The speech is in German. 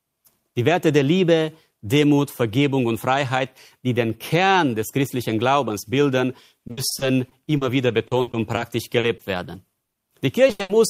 Die Werte der Liebe, Demut, Vergebung und Freiheit, die den Kern des christlichen Glaubens bilden, müssen immer wieder betont und praktisch gelebt werden. Die Kirche muss